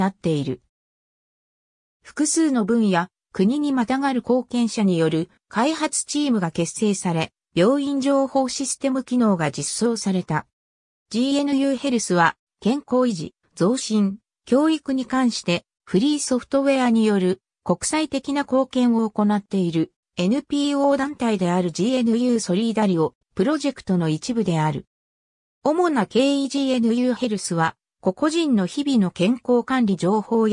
なっている。複数の分野、国にまたがる貢献者による開発チームが結成され、病院情報システム機能が実装された。GNU ヘルスは健康維持、増進、教育に関してフリーソフトウェアによる国際的な貢献を行っている NPO 団体である GNU ソリーダリオプロジェクトの一部である。主な KEGNU ヘルスは、個々人の日々の健康管理情報